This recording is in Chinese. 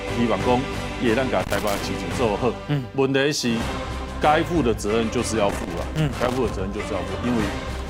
希望讲，也让甲台湾的市情做好。嗯。问题是？该负的责任就是要负了，嗯，该负的责任就是要负，因为